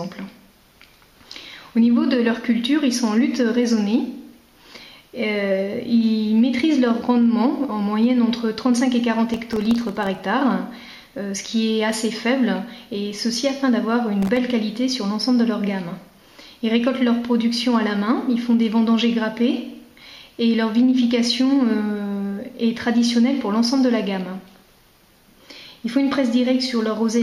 Au niveau de leur culture, ils sont en lutte raisonnée. Euh, ils maîtrisent leur rendement en moyenne entre 35 et 40 hectolitres par hectare, euh, ce qui est assez faible, et ceci afin d'avoir une belle qualité sur l'ensemble de leur gamme. Ils récoltent leur production à la main, ils font des vendangers grappés, et leur vinification euh, est traditionnelle pour l'ensemble de la gamme. Ils font une presse directe sur leur rosé